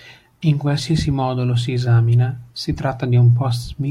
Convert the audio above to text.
In qualsiasi modo lo si esamina si tratta di un post-Smiths